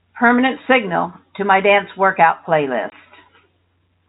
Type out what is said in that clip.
Permanent Signal to my dance workout playlist.